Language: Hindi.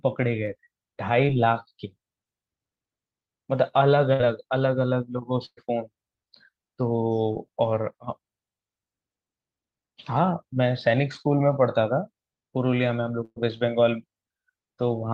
पकड़े गए थे ढाई लाख के मतलब अलग अलग अलग अलग लोगों से फोन तो और हाँ मैं सैनिक स्कूल में पढ़ता था पुरुलिया में हम लोग को वेस्ट बंगाल तो वहां